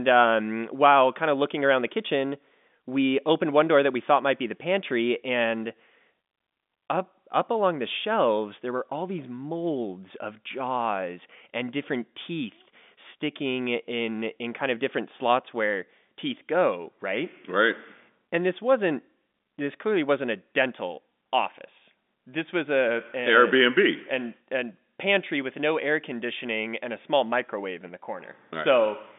um, while kind of looking around the kitchen, we opened one door that we thought might be the pantry, and up up along the shelves, there were all these molds of jaws and different teeth sticking in in kind of different slots where teeth go, right? Right. And this wasn't this clearly wasn't a dental office. This was a, Airbnb and and pantry with no air conditioning and a small microwave in the corner. Right. So